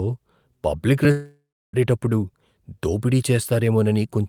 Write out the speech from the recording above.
public వాడేటప్పుడు దోపిడీ చేస్తారేమోనని